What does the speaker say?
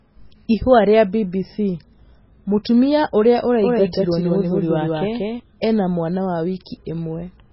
Ihũa rĩa BBC: Mũtumia ũrĩa ũraingatirwo nĩ mũthuri wake ena mwana wa wiki ĩmwe.